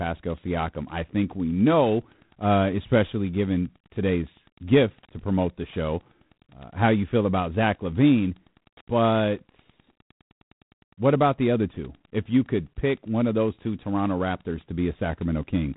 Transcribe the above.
Pascal Siakam. I think we know, uh, especially given today's gift to promote the show, uh, how you feel about Zach LaVine. But what about the other two? If you could pick one of those two Toronto Raptors to be a Sacramento King,